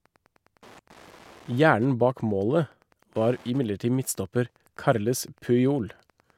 Hjernen bak målet var imidlertid midtstopper Carles Puyol.